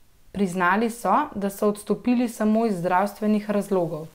Priznali so, da so odstopili samo iz zdravstvenih razlogov.